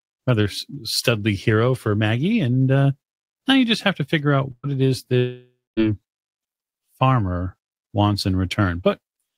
rather studly hero for Maggie. And uh, now you just have to figure out what it is um, farmer wants in return. But